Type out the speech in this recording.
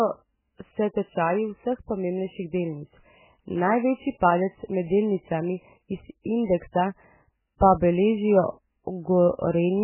se tečaji vseh pomembnejših delnic, največji padec med delnicami iz indeksa pa beležijo Gorenjeve,